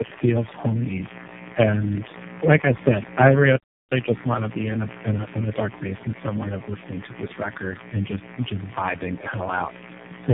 it feels homey. And like I said, I really just want to be in a, in a in a dark basement somewhere, listening to this record and just just vibing the hell out. So